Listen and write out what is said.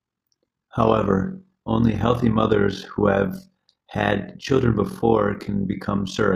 However, only healthy mothers who have had children before can become